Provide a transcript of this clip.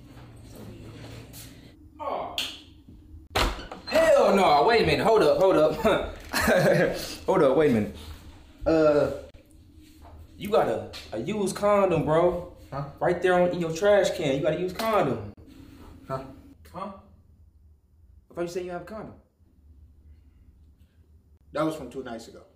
Oh. Hell no, wait a minute, hold up, hold up. hold up, wait a minute. Uh, you got a, a used condom, bro. Huh? Right there on, in your trash can, you got a used condom. Huh? Huh? I thought you said you have a condom. That was from two nights ago.